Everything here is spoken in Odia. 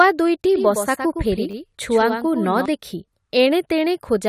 କୁଆଦୁଇଟି ବସାକୁ ଫେରି, ଛୁଆଙ୍କୁ ନ ଦେଖି, ଏଣେତେଣେ